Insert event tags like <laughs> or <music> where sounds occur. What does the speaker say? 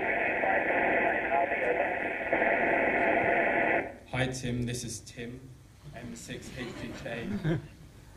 Sierra Sierra. Hi Tim, this is Tim, M6HGK. <laughs>